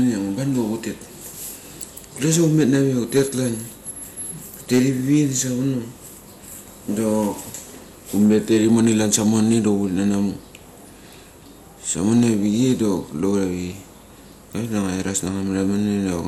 minia mubang dok hutet Kule sa hutek klan, huterivu da sa vono dok humeteiri mone klan samone dok hut na namuk. Samone avichei dok kule hut avichei. Avik da nga iras na nangama amrana irong